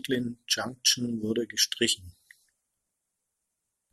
Franklin Junction wurde gestrichen.